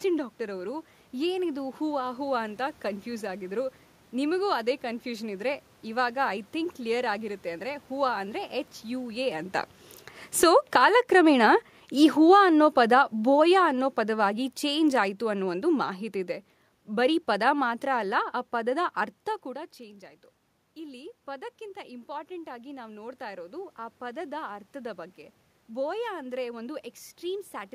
Austin doctor ಅವರು ಏನಿದು ಹೂವಾ ಹೂವಾ ಅಂತ ಕನ್ಫ್ಯೂಸ್ ಆಗಿದ್ರು ನಿಮಗೂ ಅದೇ ಕನ್ಫ್ಯೂಷನ್ ಇದ್ದರೆ ಇವಾಗ ಐ ಥಿಂಕ್ ಕ್ಲಿಯರ್ ಆಗಿರುತ್ತೆ ಅಂದರೆ ಹೂವಾ ಅಂದರೆ ಎಚ್ ಯು ಎ ಅಂತ ಸೊ ಕಾಲಕ್ರಮೇಣ ಈ ಹೂವ ಅನ್ನೋ ಪದ ಬೋಯ ಅನ್ನೋ ಪದವಾಗಿ ಚೇಂಜ್ ಆಯಿತು ಅನ್ನೋ ಒಂದು ಮಾಹಿತಿ ಇದೆ ಬರೀ ಪದ ಮಾತ್ರ ಅಲ್ಲ ಆ ಪದದ ಅರ್ಥ ಕೂಡ ಚೇಂಜ್ ಆಯಿತು ಇಲ್ಲಿ ಪದಕ್ಕಿಂತ ಇಂಪಾರ್ಟೆಂಟ್ ಆಗಿ ನಾವು ನೋಡ್ತಾ ಇರೋದು ಆ ಪದದ ಅರ್ಥದ ಬಗ್ಗೆ ಬೋಯ ಅಂದರೆ ಒಂದು ಎಕ್ಸ್ಟ್ರೀಮ್